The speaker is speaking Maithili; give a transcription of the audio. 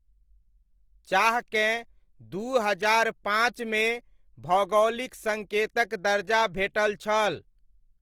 चाहकेँ दू हजार पांचमे भौगोलिक सङ्केतक दर्जा भेटल छल।